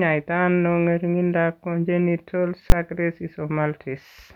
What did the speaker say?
kinyaita ano ng'ering'indoab Congenital sucrase isomaltase?